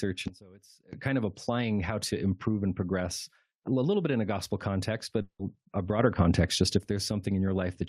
research. And so it's uh, kind of applying how to improve and progress a little bit in a gospel context, but a, a broader context, just if there's something in your life that